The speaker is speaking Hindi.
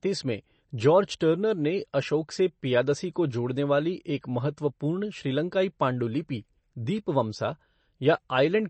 में, जॉर्ज टर्नर ने अशोक से पियादसी को जोड़ने वाली एक महत्वपूर्ण श्रीलंकाई पांडुलिपि, दीपवमसा, या 'आइलेंड